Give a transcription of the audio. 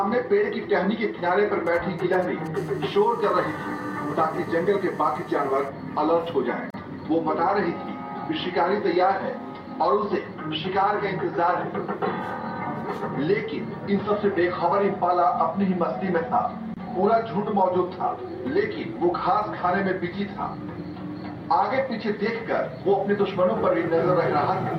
सामने पेड़ की टहनी के किनारे पर बैठी गिलहरी शोर कर रही थी ताकि जंगल के बाकी जानवर अलर्ट हो जाए वो बता रही थी कि शिकारी तैयार है और उसे शिकार का इंतजार है लेकिन इन सबसे बेखबर इम्पाला अपनी ही मस्ती में था पूरा झुंड मौजूद था लेकिन वो घास खाने में बिजी था आगे पीछे देखकर वो अपने दुश्मनों पर भी नजर रख रहा